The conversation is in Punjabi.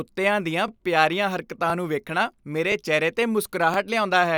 ਕੁੱਤਿਆਂ ਦੀਆਂ ਪਿਆਰੀਆਂ ਹਰਕਤਾਂ ਨੂੰ ਵੇਖਣਾ ਮੇਰੇ ਚਿਹਰੇ 'ਤੇ ਮੁਸਕਰਾਹਟ ਲਿਆਉਂਦਾ ਹੈ।